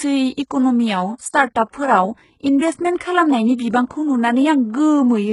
इक'न'मियाव स्टार्टापफोराव इन्भेस्टमेन्ट खालामनायनि बिबांखौ नुनानै आं गोमोयो।